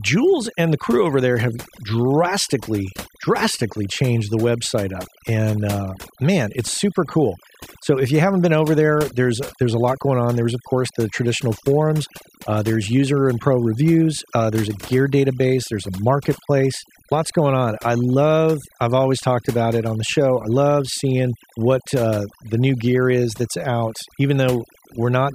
Jules and the crew over there have drastically, drastically changed the website up. And uh, man, it's super cool. So if you haven't been over there, there's there's a lot going on. There's of course the traditional forums. Uh, there's user and pro reviews. Uh, there's a gear database. There's a marketplace lots going on. I love, I've always talked about it on the show. I love seeing what uh, the new gear is that's out, even though we're not